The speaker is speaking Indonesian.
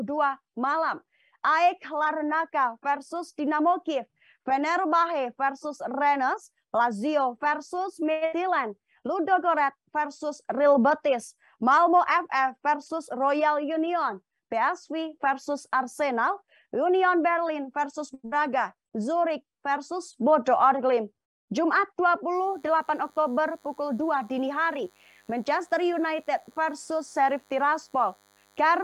malam. AEK Larnaca versus Dinamo Kiev, Fenerbahce versus Rennes, Lazio versus Midtjylland, Ludogoret versus Real Betis, Malmo FF versus Royal Union, PSV versus Arsenal, Union Berlin versus Braga, Zurich versus Bodo Orglim. Jumat 28 Oktober pukul 2 dini hari, Manchester United versus Sheriff Tiraspol,